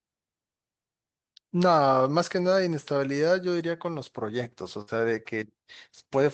No, más que nada inestabilidad, yo diría con los proyectos, o sea, de que puede